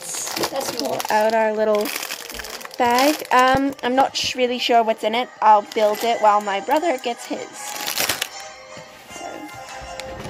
let's pull out our little bag. Um, I'm not really sure what's in it. I'll build it while my brother gets his.